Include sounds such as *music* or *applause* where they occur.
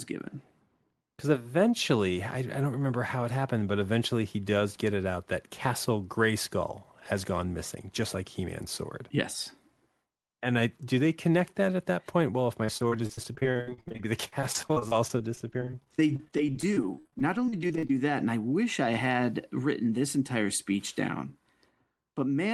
given because eventually, I, I, don't remember how it happened, but eventually he does get it out that Castle Grayskull has gone missing, just like He Man's sword. Yes. And I do they connect that at that point? Well, if my sword is disappearing, maybe the *laughs* castle is also disappearing. They they do. Not only do they do that, and I wish I had written this entire speech down, but Man